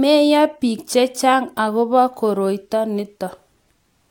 kimeiyo biik che chang akobo koroito nito